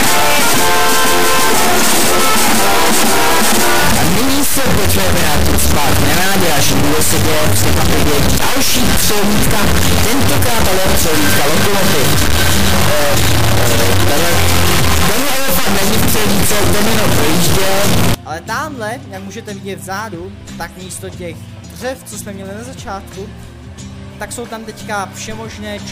A nyní se pojďme vrátit zpátky na nádraží, kde se děje překvapivě další přelídka, tentokrát ale přelídka lokomotiv. E, e, tenhle, tenhle elefant není v přelídce, ten jenom projížděl, ale tamhle, jak můžete vidět vzadu, tak místo těch dřev, co jsme měli na začátku, tak jsou tam teďka všemožné